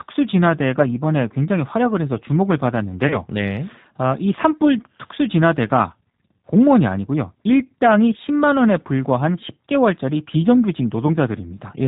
특수 진화대가 이번에 굉장히 활약을 해서 주목을 받았는데요. 네. 어, 이 산불 특수 진화대가 공무원이 아니고요. 일당이 10만 원에 불과한 10개월짜리 비정규직 노동자들입니다. 이